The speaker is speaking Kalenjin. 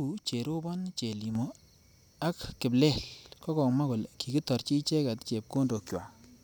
Cherobon, chelimo aka kiplel kokomwa kole kikitarchi icheket chepkondok chwak